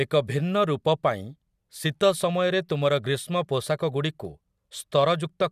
ଏକ ଭିନ୍ନ ରୂପ ପାଇଁ ଶୀତ ସମୟରେ ତୁମର ଗ୍ରୀଷ୍ମ ପୋଷାକଗୁଡ଼ିକୁ ସ୍ତରଯୁକ୍ତ